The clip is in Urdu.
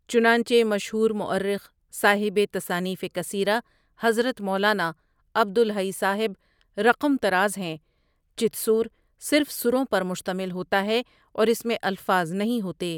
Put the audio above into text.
چنانچہ مشہور مورخ صاحب تصانیف کثیرہ حضرت مولانا عبد الحی صاحبؒ رقم طراز ہیں چت سور صرف سُروں پر مشتمل ہوتا ہے، اور اس میں الفاظ نہیں ہوتے۔